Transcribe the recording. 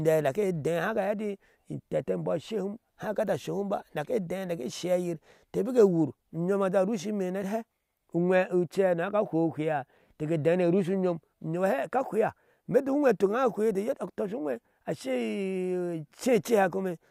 unɛha dak ede haka hɛɛ ɛti intɛtɛɛ e imbɔɔ ashei hum haa ga hɛɛ, ɛti asho hum ba dak ede dak eshɛɛ yir inte bik ewur unyom aje a rusha ime ɛti hɛɛ unwɛɛ udei hano haka ahwei ohwia? Inte ke dee ni erusha unyom, unyom hɛɛ ka hwia ime tu nwee utuk haa ahwei ite, iyee eti tɔ utuk haa ahece inoo ujɛɛ